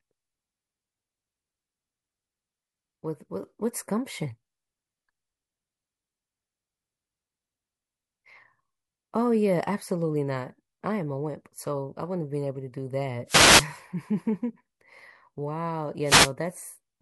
With what what gumption? Oh yeah, absolutely not. I am a wimp, so I wouldn't have been able to do that. Wow. Yeah, no, that's